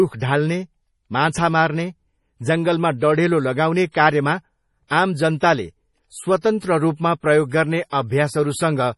रुख ढाल्ने, माछा मार्ने, जङ्गलमा डढेलो लगाउने कार्यमा आम जनताले स्वतन्त्र रूपमा प्रयोग गर्ने अभ्यासहरूसँग